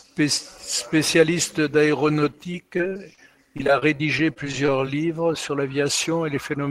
Spécialiste d'aéronautique, il a rédigé plusieurs livres sur l'aviation et les phénomènes